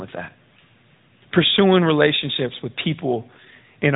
with that? Pursuing relationships with people in